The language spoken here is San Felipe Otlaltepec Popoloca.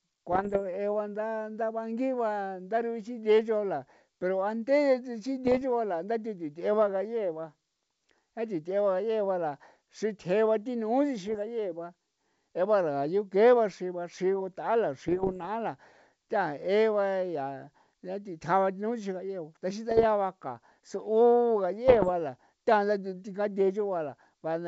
Cuando jee ba nda nda bangiba ndaroxi nge x'ola pero an the ti tsinte chooba la a ta nthithiee ba ndala a tithiee ba ndala xritjee ba ti'no sixigayee ba jee ba ngu yee ba la xriba chio t'ala chjio nala tajee ba ndaditja ba ti no daxidayaa ba ka soo dayee ba la ta la ndingathe ba choo ba rua